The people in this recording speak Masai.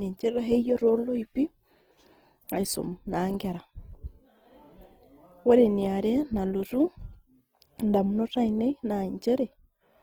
ninche itasheyie toloipi, aisum naa nkera. Ore eniare nalotu indamunot ainei, naa njere,